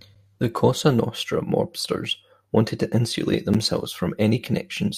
The Cosa Nostra mobsters wanted to insulate themselves from any connection